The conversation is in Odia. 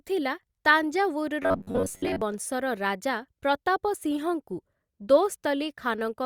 ଥିଲା ତାଞ୍ଜାୱୁରର ଭୋଁସଲେ ବଂଶର ରାଜା ପ୍ରତାପ ସିଂହଙ୍କୁ ଦୋସ୍ତ ଅଲ୍ଲୀ ଖାନଙ୍କ